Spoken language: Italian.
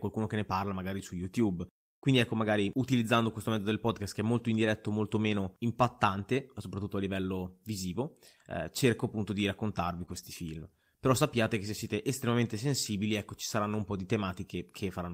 qualcuno che ne parla magari su YouTube. Quindi ecco, magari utilizzando questo metodo del podcast che è molto indiretto, molto meno impattante, soprattutto a livello visivo, eh, cerco appunto di raccontarvi questi film però sappiate che se siete estremamente sensibili, ecco, ci saranno un po' di tematiche che faranno